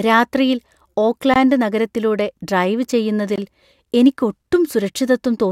രാത്രിയിൽ ഓക്ക്‌ലാൻഡ് നഗരത്തിലൂടെ ഡ്രൈവ് ചെയ്യുന്നതിൽ എനിക്കൊട്ടും സുരക്ഷിതത്വം